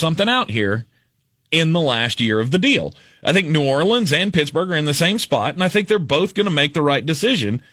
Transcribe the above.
something out here in the last year of the deal. I think New Orleans and Pittsburgh are in the same spot, and I think they're both going to make the right decision